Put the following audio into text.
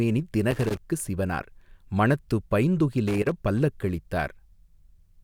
மேனித் தினகரற்கு சிவனார், மணத்துப் பைந்துகிலேறப் பல்லக்களித்தார்.